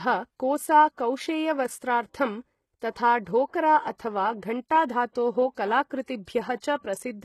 कोसा कौशेयवस्त्रार्थं तथा ढोकरा अथवा घण्टा धातोः कलाकृतिभ्यः च प्रसिद्धः